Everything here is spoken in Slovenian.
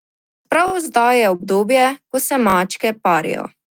Prav zdaj je obdobje, ko se mačke parijo.